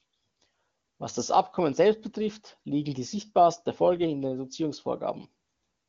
Was das Abkommen selbst betrifft, liegen die sichtbarsten Erfolge in den Reduzierungsvorgaben.